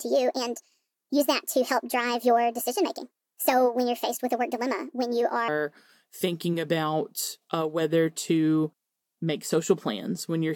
to you. And use that to help drive your decision making. So when you're faced with a work dilemma, when you are thinking about uh, whether to make social plans, when you're